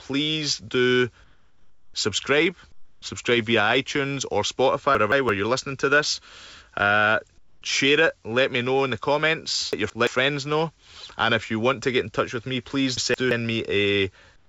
please do subscribe. Subscribe via iTunes or Spotify, wherever you're listening to this. Uh, share it. Let me know in the comments. Let your friends know. And if you want to get in touch with me, please do send me a